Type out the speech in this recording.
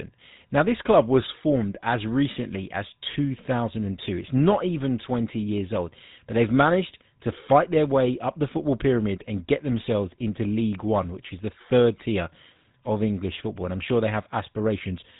Now, this club was formed as recently as 2002. It's not even 20 years old, but they've managed to fight their way up the football pyramid and get themselves into League One, which is the third tier of English football. And I'm sure they have aspirations